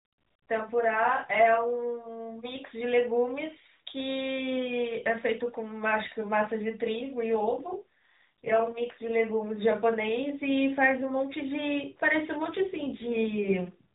Tempurá é um mix de legumes que é feito com, acho que, massa de trigo e ovo. É um mix de legumes japonês e faz um monte de. Parece um monte, assim, de